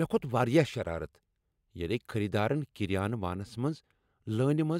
مےٚ کھوٚت واریاہ شرارتھ ییٚلہ أکۍ خٔریٖدارن كِریانہٕ وانس منٛز لٲنہ منٛز